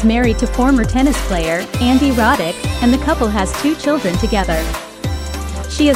married to former tennis player, Andy Roddick, and the couple has two children together. She is